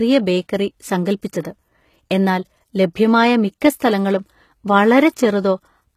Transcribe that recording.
ചെറിയ ബേക്കറി സങ്കൽപ്പിച്ചത്, എന്നാൽ ലഭ്യമായ മിക്ക സ്ഥലങ്ങളും വളരെ ചെറുതോ